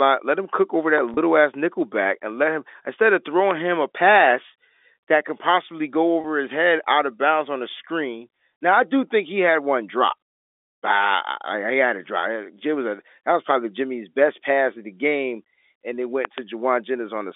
slot, let him cook over that little ass nickel back, and let him instead of throwing him a pass that can possibly go over his head out of bounds on the screen. Now I do think he had one drop. I, I, had a drop. Jim was a that was probably Jimmy's best pass of the game, and they went to Jauan Jennings on the